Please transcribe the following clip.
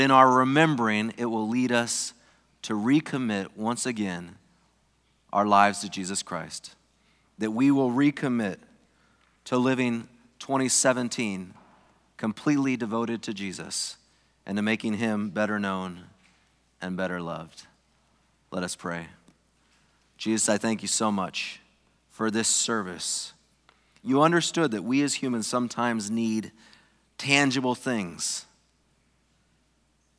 in our remembering, it will lead us to recommit once again our lives to Jesus Christ. That we will recommit to living 2017 completely devoted to Jesus and to making him better known and better loved. Let us pray. Jesus, I thank you so much for this service. You understood that we as humans sometimes need tangible things,